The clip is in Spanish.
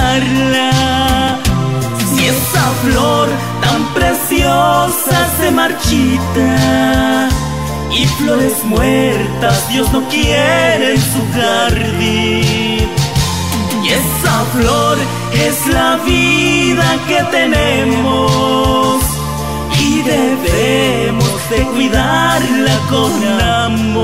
cuidarla flor tan preciosa se marchita y flores muertas Dios no quiere en su jardín. Y esa flor es la vida que tenemos y debemos de cuidarla con amor.